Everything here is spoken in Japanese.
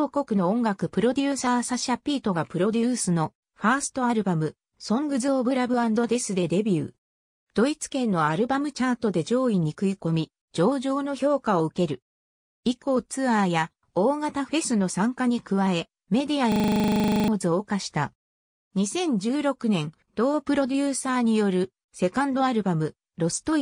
国の音楽プロデューサーサシャ・ピートがプロデュースのファーストアルバム、ソングズ・オブ・ラブ・アンド・デスでデビュー。ドイツ圏のアルバムチャートで上位に食い込み、上々の評価を受ける。以降ツアーや大型フェスの参加に加え、メディアへも増加した。2016年、同プロデューサーによるセカンドアルバム、ロストイ